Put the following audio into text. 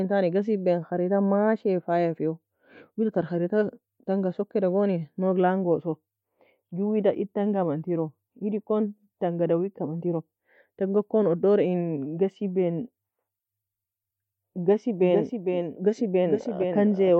entani ghasiebane خريطةmashi faya feiow ter خريطة tenga sokeda goni Nouge langoso jue wida Ede tanga amantiro Ede ekoni tunga dowie ka amantero tunga kon odore in ghasibae ghasibae ghasibae kanze